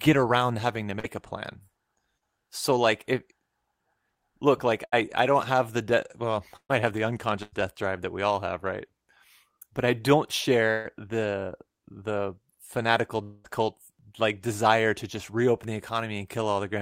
get around having to make a plan. So like if look like I I don't have the death well, I might have the unconscious death drive that we all have, right? But I don't share the the fanatical cult like desire to just reopen the economy and kill all the